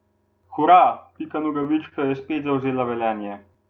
Hura, Pika Nogavička je spet zavzela Velenje!